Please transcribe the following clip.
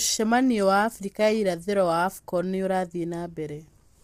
Mũcemanio wa Africa ya irathĩro wa Afcon nĩ ũrathiĩ na mbere